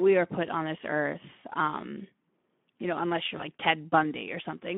we are put on this earth, um, you know, unless you're like Ted Bundy or something.